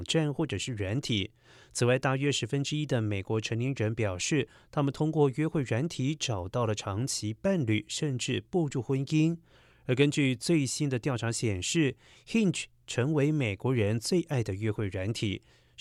站或者是软体。此外，大约十分之一的美国成年人表示，他们通过约会软体找到了长期伴侣，甚至步入婚姻。而根据最新的调查显示，Hinge 成为美国人最爱的约会软体。